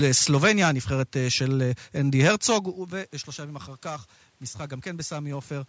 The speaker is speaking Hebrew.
אה, סלובניה, הנבחרת של אנדי הרצוג, ושלושה ימים אחר כך, משחק גם כן בסמי עופר